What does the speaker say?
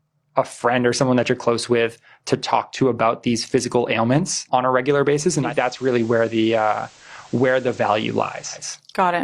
a friend or someone that you're close with to talk to about these physical ailments on a regular basis and i think that's really where the uh, where the value lies got it